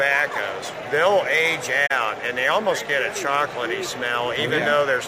tobaccos? They'll age out and they almost get a chocolatey smell, even yeah. though there's